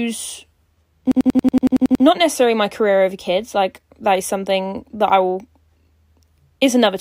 choose not necessarily my career over kids, like that is something that I will is another